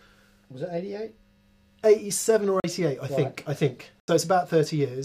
Was it 88? 87 or 88, I right. think. I think. So it's about 30 years.